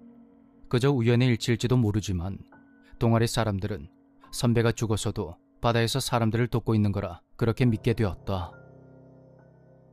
그저 우연의 일치일지도 모르지만 동아리 사람들은 선배가 죽어서도 바다에서 사람들을 돕고 있는 거라 그렇게 믿게 되었다.